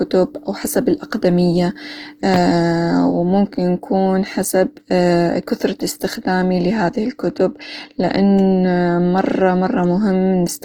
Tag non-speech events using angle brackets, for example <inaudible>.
الكتب، أو حسب الأقدمية، <hesitation> و ممكن يكون حسب كثرة إستخدامى لهذي الكتب، لإن مرة مرة مهم